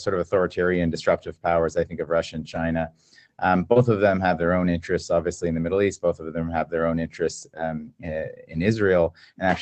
sort of authoritarian disruptive powers, I think of Russia and China. Um, both of them have their own interests, obviously, in the Middle East. Both of them have their own interests um, in Israel and actually